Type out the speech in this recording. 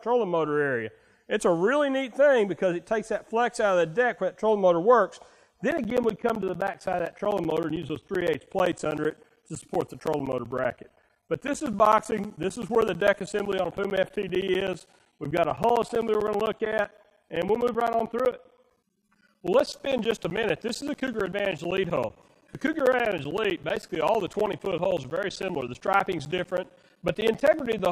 trolling motor area. It's a really neat thing because it takes that flex out of the deck where that trolling motor works. Then again, we come to the back side of that trolling motor and use those 3 8 plates under it to support the trolling motor bracket. But this is boxing. This is where the deck assembly on a Puma FTD is. We've got a hull assembly we're going to look at, and we'll move right on through it. Well, let's spend just a minute. This is a Cougar Advantage Elite hull. The Cougar Advantage Elite, basically all the 20-foot hulls are very similar. The striping's different, but the integrity of the